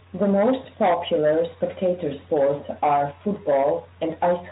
The most popular spectator sports are football and ice